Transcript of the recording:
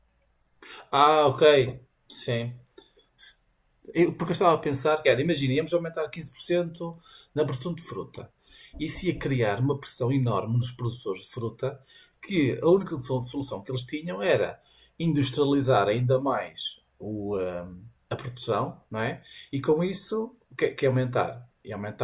Ah, ok. Sim. Eu- porque eu estava a pensar que era, imaginemos aumentar 15% na produção de fruta. Isso ia criar uma pressão enorme nos produtores de fruta, que a única solu- solução que eles tinham era industrializar ainda mais o, hum, a produção, não é? E com isso, o que, é- que é aumentar? E aumentar